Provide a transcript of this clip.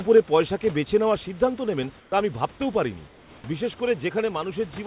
উপরে পয়সাকে বেছে নেওয়ার সিদ্ধান্ত নেবেন তা আমি ভাবতেও পারিনি, বিশেষ করে যেখানে মানুষের জীবন